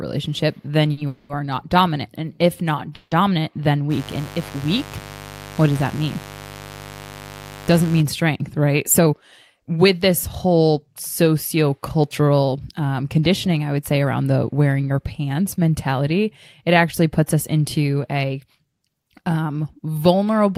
relationship then you are not dominant and if not dominant then weak and if weak what does that mean doesn't mean strength right so with this whole socio-cultural um, conditioning i would say around the wearing your pants mentality it actually puts us into a um, vulnerable